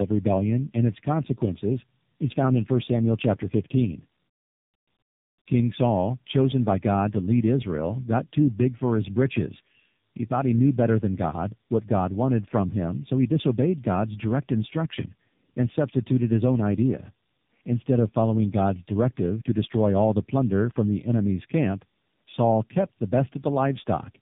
of rebellion and its consequences is found in 1 Samuel chapter 15. King Saul, chosen by God to lead Israel, got too big for his britches. He thought he knew better than God what God wanted from him, so he disobeyed God's direct instruction and substituted his own idea. Instead of following God's directive to destroy all the plunder from the enemy's camp, Saul kept the best of the livestock.